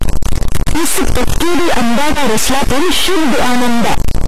इस पक्के दे अंबै दा रसलापन शुद्ध आनंद ऐ।